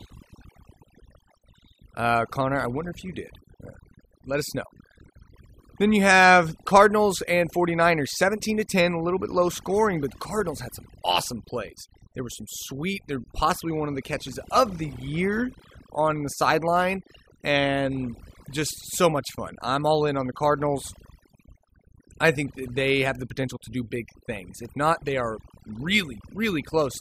Uh, Connor, I wonder if you did. Uh, let us know. Then you have Cardinals and 49ers, 17 to 10, a little bit low scoring, but the Cardinals had some awesome plays. There were some sweet, they're possibly one of the catches of the year on the sideline. And just so much fun. I'm all in on the Cardinals. I think that they have the potential to do big things. If not, they are really, really close